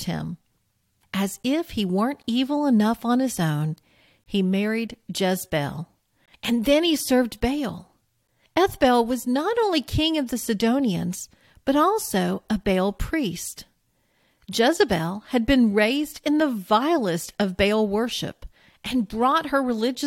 him. As if he weren't evil enough on his own, he married Jezebel and then he served Baal. Ethbaal was not only king of the Sidonians, but also a Baal priest. Jezebel had been raised in the vilest of Baal worship and brought her religious